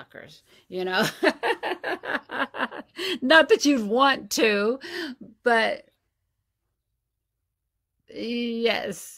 suckers you know not that you'd want to but Yes.